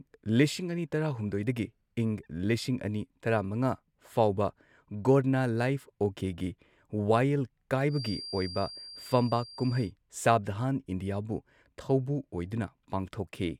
ꯂꯤꯁꯤꯡ ꯑꯅꯤ ꯇꯔꯥ ꯍꯨꯝꯗꯣꯏꯗꯒꯤ ꯏꯪ ꯂꯤꯁꯤꯡ ꯑꯅꯤ ꯇꯔꯥ ꯃꯉꯥ ꯐꯥꯎꯕ, ꯒꯣꯔꯅ ꯂꯥꯏꯐ ꯑꯣꯀꯦꯒꯤ ꯋꯥꯌꯦꯜ ꯀꯥꯏꯕꯒꯤ ꯑꯣꯏꯕ ꯐꯝꯕꯥꯛ ꯀꯨꯝꯍꯩ ꯁꯥꯕꯙꯥꯟ ꯏꯟꯗꯤꯌꯥꯕꯨ ꯊꯧꯕꯨ ꯑꯣꯏꯗꯨꯅ ꯄꯥꯡꯊꯣꯛꯈꯤ꯫